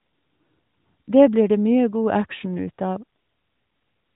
Det blir det mye god action ut av!